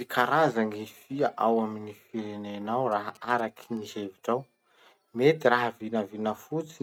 karaza gny fia ao amin'ny firenenao raha araky gny hevitrao? Mety raha vinavina fotsiny